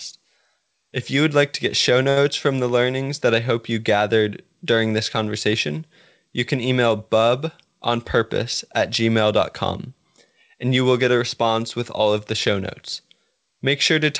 If you would like to get show notes from the learnings that I hope you gathered during this conversation, you can email bub on purpose at gmail.com and you will get a response with all of the show notes. Make sure to